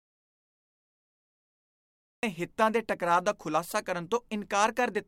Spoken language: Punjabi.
ਹਿੱਤਾਂ ਦੇ ਟਕਰਾਅ ਦਾ ਖੁਲਾਸਾ ਕਰਨ ਤੋਂ ਇਨਕਾਰ ਕਰ ਦਿੱਤਾ